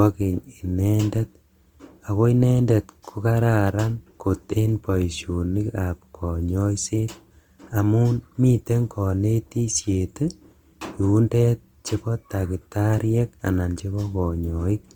keny inendet, ako inendet kokararan en boisionikab konyoiset, amun miten konyoiset yundet chebo daktariek anan chebo konyoik